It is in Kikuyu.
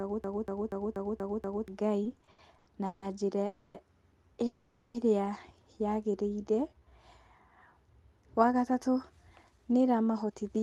Ngai na njĩra ĩrĩa yagĩrĩire. Wa gatatũ nĩ ĩramahotithia